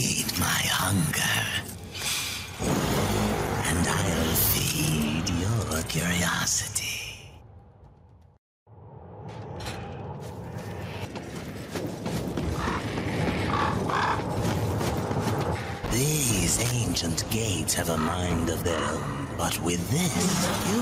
Feed my hunger. And I'll feed your curiosity. These ancient gates have a mind of their own, but with this, you